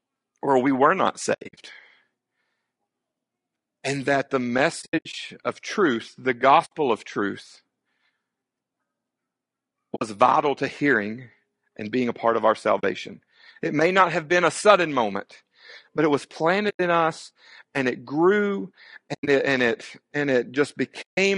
where we were not saved. And that the message of truth, the gospel of truth, was vital to hearing and being a part of our salvation. It may not have been a sudden moment, but it was planted in us and it grew and it, and it, and it just became